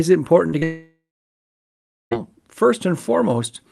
is it important to get Well, first and foremost,